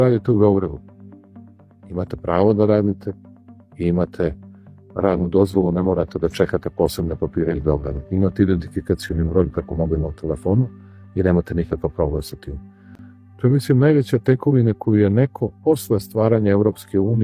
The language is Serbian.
radite u Beogradu, imate pravo da radite i imate radnu dozvolu, ne morate da čekate posebne papire iz Beograda. Imate identifikacijni broj preko mobilnog telefonu i nemate nikakva problem sa tim. To je, mislim, najveća tekovina koju je neko posle stvaranja Evropske unije